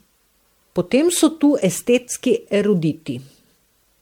Potem so tu estetski eruditi.